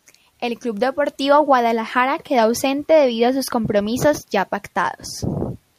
El Club Deportivo Guadalajara quedó ausente debido a sus compromisos ya pactados.